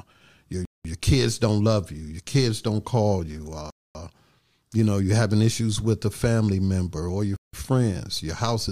your, your kids don't love you your kids don't call you uh, you know you're having issues with a family member or your friends your house